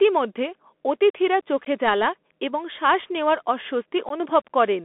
ইতিমধ্যে, অতিথিরা চোখে জ্বালা এবং শ্বাস নেওয়ার অস্বস্তি অনুভব করেন।